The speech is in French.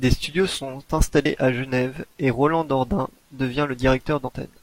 Des studios sont installés à Genève et Roland Dhordain devient le directeur d'antenne.